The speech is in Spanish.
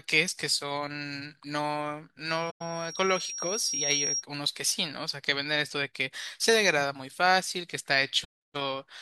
empaques que son no, no ecológicos y hay eh, unos que sí, ¿no? O sea, que venden esto de que se degrada muy fácil, que está hecho